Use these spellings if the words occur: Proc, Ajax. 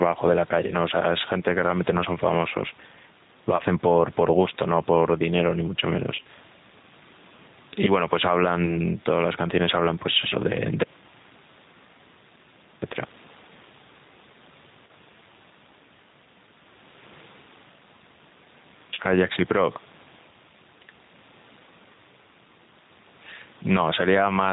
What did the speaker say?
bajo de la calle, ¿no? O sea, es gente que realmente no son famosos. Lo hacen por, por gusto, no por dinero, ni mucho menos. Y bueno, pues hablan, todas las canciones hablan, pues eso, de, de etcétera. Ajax y Proc. No, sería